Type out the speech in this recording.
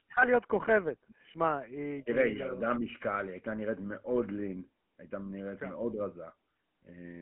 ממשיכה להיות כוכבת. שמע, היא... תראה, היא כאילו- ירדה משקל, היא הייתה נראית מאוד לין, הייתה נראית כן. מאוד רזה, אה,